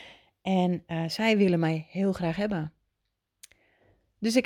En eh, zij willen mij heel graag hebben. Dus ik